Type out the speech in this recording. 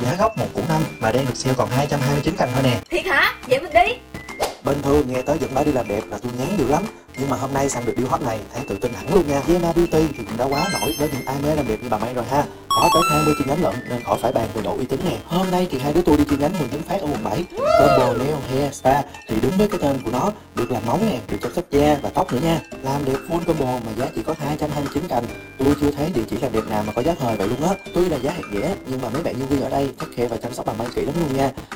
Giá gốc 1 củ 5 và đang được sale còn 229 cành thôi nè Thiệt hả? Vậy mình đi Bình thường nghe tới dẫn đó đi làm đẹp là tôi ngán dữ lắm Nhưng mà hôm nay săn được điêu hot này thấy tự tin hẳn luôn nha Gemma Beauty thì cũng đã quá nổi với những ai mê làm đẹp như bà May rồi ha Có tới 20 chi nhánh lận nên khỏi phải bàn về độ uy tín nè Hôm nay thì hai đứa tôi đi chi nhánh Huỳnh Tấn Phát ở quận 7 Combo Nail Hair Spa thì đúng với cái tên của nó Được làm móng nè, được chăm sóc da và tóc nữa nha Làm đẹp full combo mà giá chỉ có 229 cành Tôi chưa thấy địa chỉ làm đẹp nào mà có giá hời vậy luôn á Tuy là giá hạt rẻ nhưng mà mấy bạn nhân viên ở đây thất khe và chăm sóc bà May kỹ lắm luôn nha